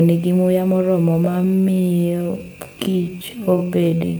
nigi muya moromo mar miyo kich obed